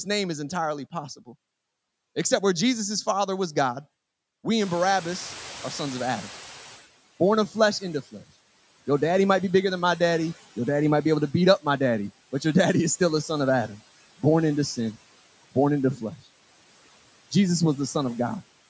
name is entirely possible, except where Jesus' father was God, we and Barabbas are sons of Adam, born of flesh into flesh. Your daddy might be bigger than my daddy. Your daddy might be able to beat up my daddy, but your daddy is still a son of Adam, born into sin, born into flesh. Jesus was the son of God.